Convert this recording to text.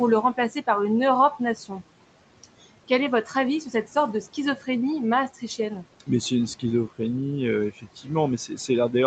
pour le remplacer par une Europe-nation. Quel est votre avis sur cette sorte de schizophrénie maastrichienne Mais c'est une schizophrénie, euh, effectivement, mais c'est d'ailleurs